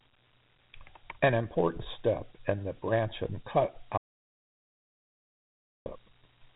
An important step in the branch and cut step.